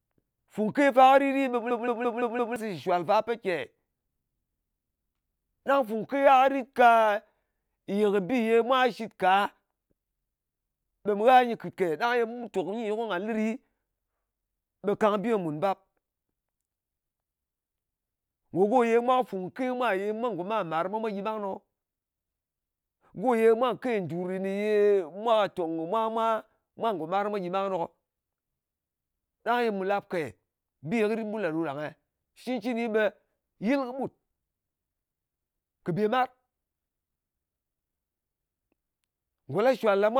Fung ke fa kɨ rit ɗɨ, ɓe mu se shɨ shàl fa pet kè. Ɗang fung ke gha kɨ rit ka ye bi ye mwa shɨt ka, ɓe mɨ gha nyɨ kɨt kè. Ɗang yè mu tòk nyi ko ngà lɨ ɗi, ɓe kang bi mwa mùn bap. Ngò go ye mwa kɨ fùngke mwa ye mwa ngò mar-màr mwa gyɨ ɓang ɗok-o. Go ye mwa kɨ ke n`dur ne ye mwa ka tong kɨ mwa, ɓe mwa ngò mar mwa gyɨ ɓang ɗok-o. Ɗan ye mù lap kè. Bi kɨ rit ɓul ɗà ɗo ɗang-e? Cɨncɨni ɓe yɨl kɨɓut kɨ bè mar. Ngò la shuwal ɗa